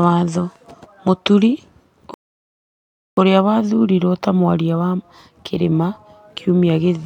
watho, Mũturi, ũrĩa wathurirwo ta mwaria wa Mt Kenya kiumia